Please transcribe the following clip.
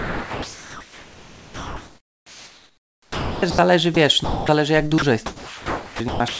corner cases, no, na przykład, mhm. sprawdzać. Okay. To też zależy, wiesz, zależy jak dużo jest tych przypadków. Jeżeli masz